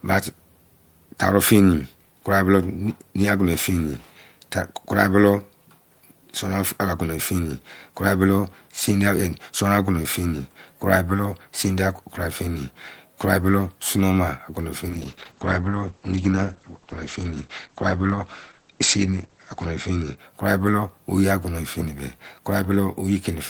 tara-fini kurai bulu oyi agono wa fini kurai buloi saro agonimi fini flurai bula sid ye agono agono fini flurai bulu ma agomo wai fini farai bulu nisin foni kurai bulu sini fini tenrai bulu oyi agono wai fini,